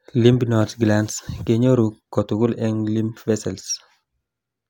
lymph nodes glands kenyoru katugul en lymph vessels